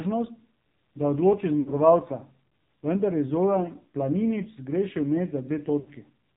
priložnost, da odloči zmagovalca, vendar je Zoran Planinić zgrešil met za dve točki.